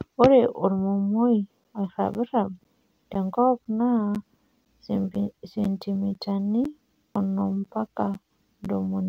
Ore olmomoi oirabirab tenkop naa sentimitai onom mpaka ntomi